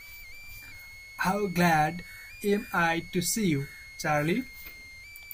How glad am I to see you, Charley!